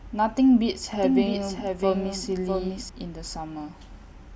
Nothing Beats having Vermicelli in The Summer